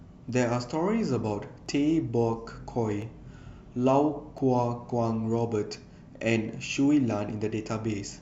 There Are stories about Tay Bak Koi Lau Kuo Kwong Robert and Shui Lan in The Database